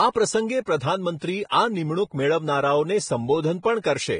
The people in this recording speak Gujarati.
આ પ્રસંગે પ્રધાનમંત્રી આ નિમણુંક મેળવનારાઓને સંબોધન પણ કરશે.